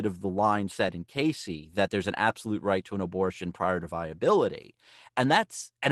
of the line set in Casey that there's an absolute right to an abortion prior to viability, and that's an